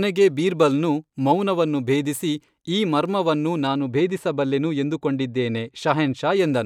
ಕೊನೆಗೇ ಬೀರ್ಬಲ್ನು ಮೌನವನ್ನು ಭೇದಿಸಿ ಈ ಮರ್ಮವನ್ನು ನಾನು ಭೇದಿಸಬಲ್ಲೆನು ಎಂದು ಕೊಂಡಿದ್ದೇನೆ ಷಹೇನ್ಷಾ ಎಂದನು